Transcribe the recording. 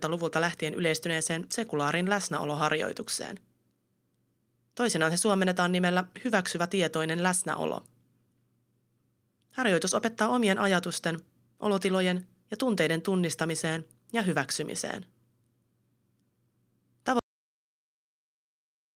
lähtien yleistyneeseen sekulaarin läsnäoloharjoitukseen – Toisinaan se suomennetaan nimellä hyväksyvä tietoinen läsnäolo. Harjoitus opettaa omien ajatusten, olotilojen ja tunteiden tunnistamiseen ja hyväksymiseen. Tavoitteena kehittää